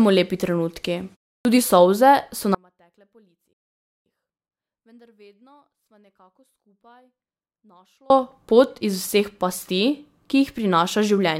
lepi trenutki, tudi solze so pot iz vseh pasti, ki jih prinaša življenje.